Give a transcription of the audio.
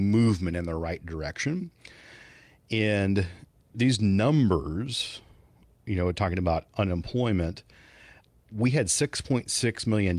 movement in the right direction. And these numbers, you know, talking about unemployment, we had 6.6 million